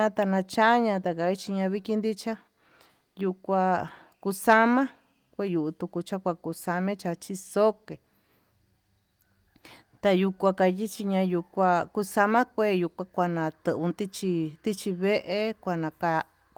tañachaña tachiña ndiki nichiá yuu kua kuxama, yuu takua takakuxame chí chaxi xoké tayikua kayixi tayukuá kuxama kue kanatontí chí tichi vee kuanaka